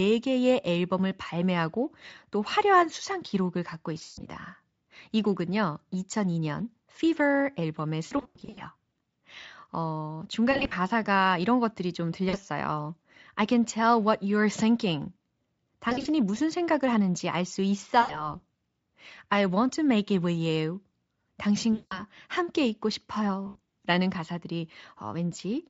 14개의 앨범을 발매하고 또 화려한 수상 기록을 갖고 있습니다. 이 곡은요, 2002년 Fever 앨범의 수록곡이에요. 어, 중간에 가사가 이런 것들이 좀 들렸어요. I can tell what you're thinking. 당신이 무슨 생각을 하는지 알 수 있어요. I want to make it with you. 당신과 함께 있고 싶어요. 라는 가사들이 어, 왠지